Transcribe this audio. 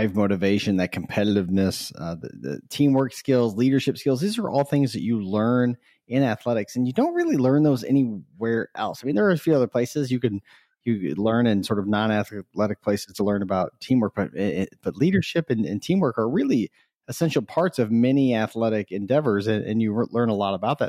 motivation, that competitiveness, uh, the, the, teamwork skills, leadership skills. These are all things that you learn in athletics, and you don't really learn those anywhere else. I mean, there are a few other places you can you learn in sort of non-athletic places to learn about teamwork, but eh, eh, but leadership and, and teamwork are really essential parts of many athletic endeavors, and, and you re- learn a lot about that.